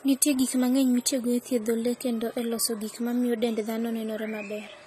Nitie gik mang'eny mitiyogo e thiedho le kendo e loso gik ma miyo dend dhano nenore maber.